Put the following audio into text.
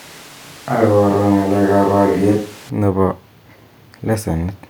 Ak koro ng'alekab aliet nebo lesenit